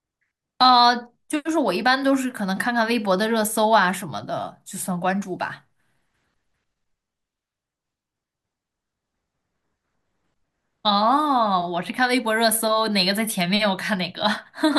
呃，就是我一般都是可能看看微博的热搜啊什么的，就算关注吧。哦，我是看微博热搜，哪个在前面我看哪个。